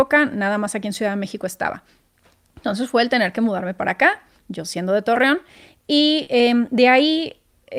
época nada más aquí en Ciudad de México estaba. Entonces fue el tener que mudarme para acá, yo siendo de Torreón. Y em, de ahí